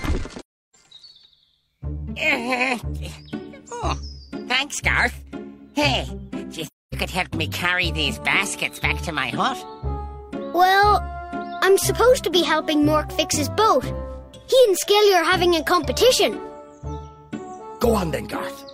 oh, thanks, Garth. Hey, do you could help me carry these baskets back to my hut? Well, I'm supposed to be helping Morc fix his boat, he and Skelly are having a competition. Go on then, Garth,